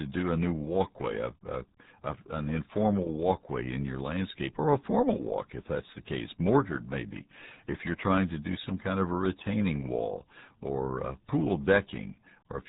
to do a new walkway, a, a a, an informal walkway in your landscape or a formal walk if that's the case, mortared maybe, if you're trying to do some kind of a retaining wall or a pool decking or if